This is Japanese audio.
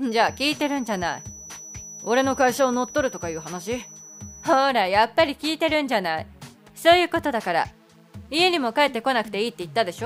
じゃあ聞いてるんじゃない俺の会社を乗っ取るとかいう話ほらやっぱり聞いてるんじゃないそういうことだから家にも帰ってこなくていいって言ったでし